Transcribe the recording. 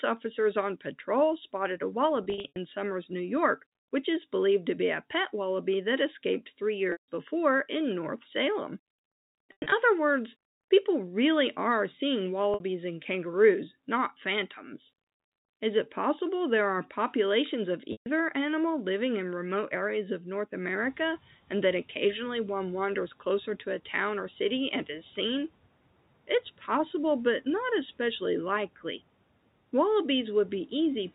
officers on patrol spotted a wallaby in Somers, New York, which is believed to be a pet wallaby that escaped three years before in North Salem. In other words, People really are seeing wallabies and kangaroos, not phantoms. Is it possible there are populations of either animal living in remote areas of North America and that occasionally one wanders closer to a town or city and is seen? It's possible, but not especially likely. Wallabies would be easy